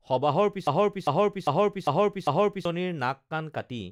সবাহৰ পিছত দুজনীৰ নাক কাণ কাটি